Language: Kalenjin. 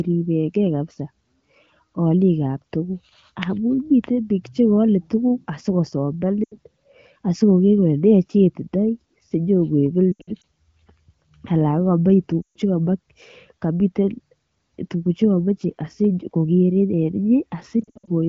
keriben ge kabisa alikab tuguk ngamun miten bik Che kaale tuguk asikosomanin asi koger kole ne chitindoi asi nyon koibenen anan ko komiten tuguk Che kamoche koger en inye asi nyo